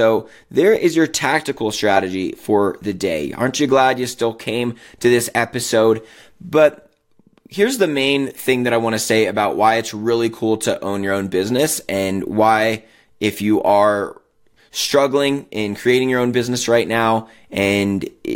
So, there is your tactical strategy for the day. Aren't you glad you still came to this episode? But here's the main thing that I want to say about why it's really cool to own your own business and why, if you are struggling in creating your own business right now and